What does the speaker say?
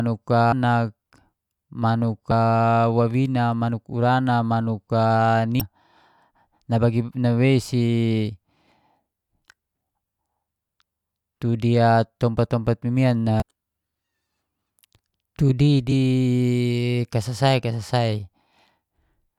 manuk anak, manuk a wawina, manuk urana, manuk nina, nawei si tu di tompat- tompat mimian i kasasai- kasasai